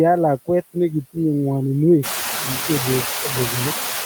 "kialaakwet nekitinye ng'waninwek en kelyek ak eunek